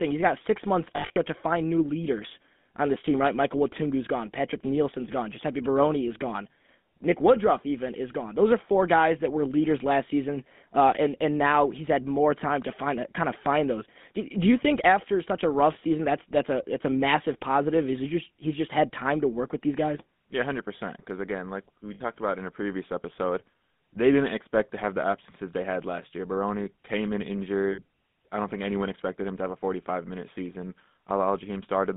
thing, he's got six months extra to find new leaders on this team, right? Michael Watungu's gone. Patrick Nielsen's gone. Giuseppe Barone is gone. Nick Woodruff even is gone. Those are four guys that were leaders last season, uh, and and now he's had more time to find kind of find those. Do, do you think after such a rough season, that's that's a that's a massive positive? Is he just he's just had time to work with these guys? Yeah, hundred percent. Because again, like we talked about in a previous episode, they didn't expect to have the absences they had last year. Barone came in injured. I don't think anyone expected him to have a forty-five minute season. Al Jahim started